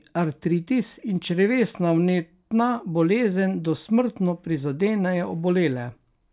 artritis in črevesna vnetna bolezen dosmrtno prizadenejo obolele.